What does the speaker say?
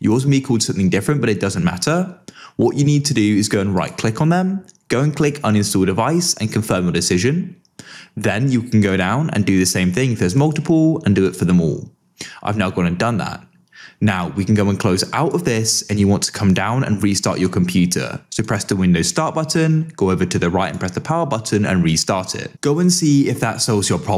Yours will be called something different, but it doesn't matter. What you need to do is go and right click on them, go and click uninstall device and confirm your decision. Then you can go down and do the same thing if there's multiple and do it for them all. I've now gone and done that. Now we can go and close out of this and you want to come down and restart your computer. So press the Windows Start button, go over to the right and press the power button and restart it. Go and see if that solves your